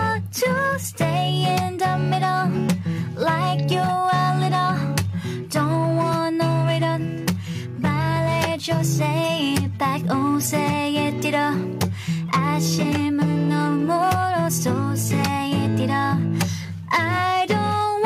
want to stay in the middle like you a little Don't want no rhythm 말해줘 say it back oh say it 뒤로 아신 don't say it I don't